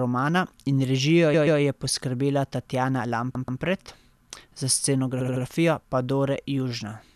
romana in režijo je poskrbela Tatjana Lampret, za scenografijo pa Dore Južna.